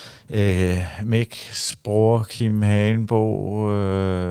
øh, Mick Spor, Kim Hanbo, øh,